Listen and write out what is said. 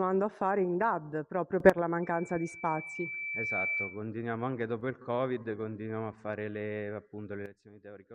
a fare in DAD proprio per la mancanza di spazi. Esatto, continuiamo anche dopo il Covid, continuiamo a fare le, appunto, le lezioni teoriche online